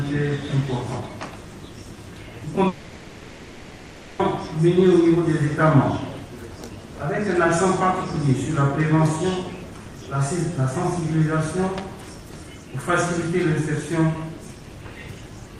humanitaires importants. Nous menées au niveau des États membres, avec un accent particulier sur la prévention, la, sensibilisation, pour faciliter l'insertion